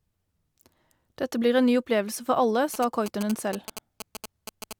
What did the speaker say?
Dette blir en ny opplevelse for alle, sa Kuitunen selv.